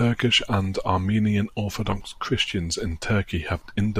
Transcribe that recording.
Turkish and Armenian Orthodox Christians in Turkey have